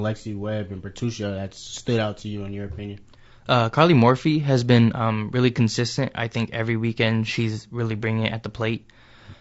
Lexi Webb and Bertuccio that stood out to you in your opinion? Uh, Carly Morphy has been um, really consistent. I think every weekend she's really bringing it at the plate.